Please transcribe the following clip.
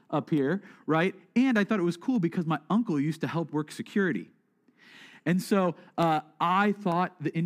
up here, right? And I thought it was cool because my uncle used to help work security. And so uh, I thought the